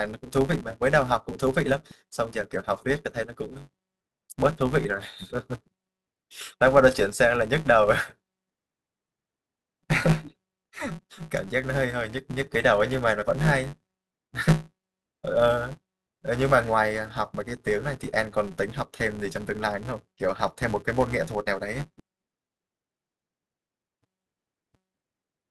nó cũng thú vị mà mới đầu học cũng thú vị lắm xong giờ kiểu học riết thì thấy nó cũng bớt thú vị rồi Tới bắt đầu chuyển sang là nhức đầu cảm giác nó hơi hơi nhức nhức cái đầu ấy nhưng mà nó vẫn hay Ờ, ờ, nhưng mà ngoài học mấy cái tiếng này thì em còn tính học thêm gì trong tương lai nữa không? Kiểu học thêm một cái môn nghệ thuật nào đấy ấy.